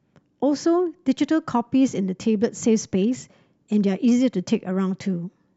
also digital copies in a tablet save space and they are easier to take around too